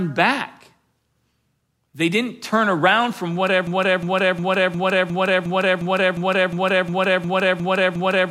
back. They didn't turn around from whatever